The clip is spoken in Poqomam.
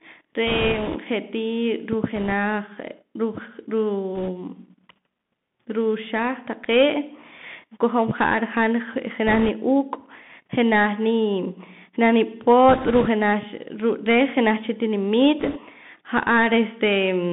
ree' je'tii ruu' jenaj ruu' xaj taqee' kojom ja'ar han je' jenaj ni uuk' jenaj nii jenanj nipo't ruu' jenaj cha reh jenaj cha tinimit ja'ar este